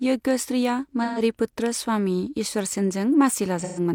यज्ञ श्रीया मधारीपुत्र स्वामी ईश्वरसेनजों मासि लाजादोंमोन।